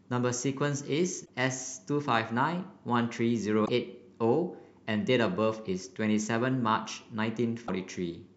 number sequence is S two five nine one three zero eight O and date of birth is twenty seven March nineteen forty three